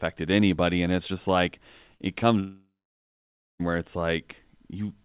affected anybody. And it's just like, it comes where it's like, you